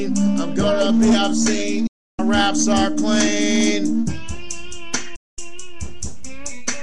I'm gonna be obscene, raps are clean.